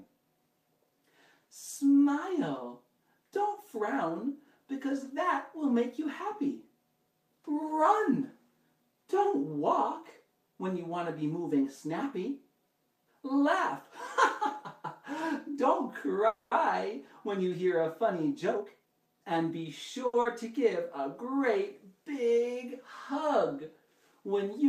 Smile. Don't frown, because that will make you happy. Run. Don't walk when you want to be moving snappy. Laugh. Don't cry when you hear a funny joke. And be sure to give a great big hug when you